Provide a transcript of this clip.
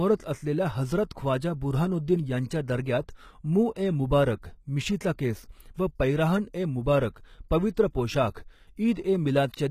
समोरच असलेल्या हजरत ख्वाजा बुऱ्हानोद्दीन यांच्या दर्ग्यात मुॅं ए मुबारक मिशीचा केस व पैराहन ए मुबारक पवित्र पोशाख ईद ए मिलादच्या